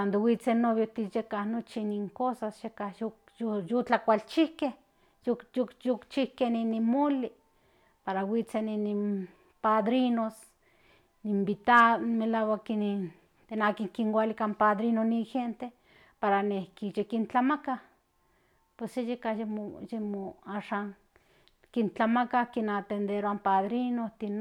cuando huitsen novios yeka nochi in cosas yi tlakuaalchijke yu chijke in moli para huitsen in padrinos in invitadoos melahuak de akin huika in padrinos para nejki yikintlamaka pues yeka yi mo ashan kintlamaka kinatenderua in padrinos